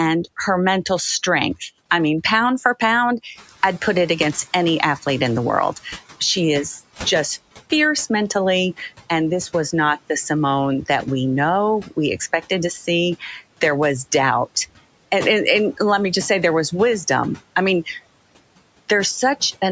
and her mental strength. I mean, pound for pound, I'd put it against any athlete in the world. She is just fierce mentally. And this was not the Simone that we know, we expected to see. There was doubt. And, and, and let me just say, there was wisdom. I mean, there's such an